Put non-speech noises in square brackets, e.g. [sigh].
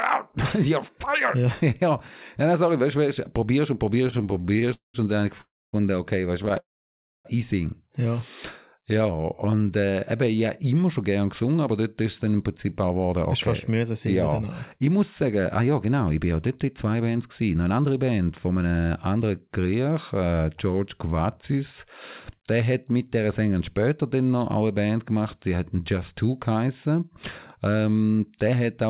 out, [laughs] you're fired. Ja, [laughs] ja. ja dann sag ich, weißt du, weißt, probierst und probierst und probierst und dann habe ich gefunden, okay, weißt du was, ich sing. Ja. Ja, und äh, eben, ich habe immer schon gern gesungen, aber dort ist dann im Prinzip auch geworden. Okay. Ist fast müssen singen ja. Danach. Ich muss sagen, ah ja, genau, ich war ja dort in zwei Bands gewesen. Noch eine andere Band von einem anderen Griech, äh, George Kvatsis. Der hat mit der Sängerin später dann noch auch eine Band gemacht, die hat Just Two geheissen. Ähm, der hat